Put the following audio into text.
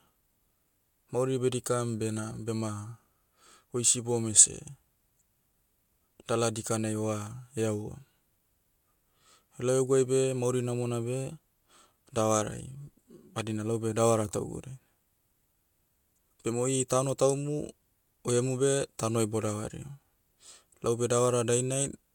Mauri bedikam bena- bema, oi sibom ese, dala dikanai oa, heauam. Lau eguai beh mauri namona beh, davarai, badina laube davara taugu dain. Bema oi tano taumu, oiemu beh, tanoai bodavariam. Laube davara dainai,